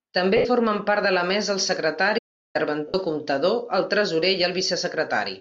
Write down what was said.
També formen part de la mesa el secretari, l'interventor comptador, el tresorer i el vicesecretari.